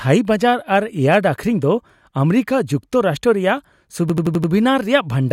ᱛᱷᱟᱹᱭᱤ ᱵᱟᱡᱟᱨ ᱟᱨ ᱤᱭᱟᱨᱰ ᱟᱹᱠᱷᱨᱤᱧ ᱫᱚ ᱟᱢᱮᱨᱤᱠᱟ ᱡᱩᱠᱛᱚᱨᱟᱥᱴᱨᱚ ᱨᱮᱭᱟᱜ ᱥᱩᱵᱷᱤᱱᱟᱨ ᱨᱮᱭᱟᱜ ᱵᱷᱟᱱᱰᱟᱨ